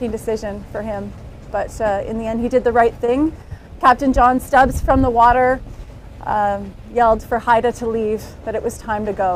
decision for him. But uh, in the end, he did the right thing. Captain John Stubbs from the water um, yelled for Haida to leave, that it was time to go